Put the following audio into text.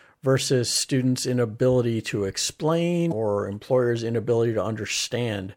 versus students' inability to explain or employers' inability to understand